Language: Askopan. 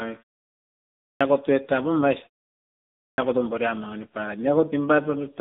parait, niakot oit tapum ais-s niakot um boria mangi nip parait niakot nimpa oit tu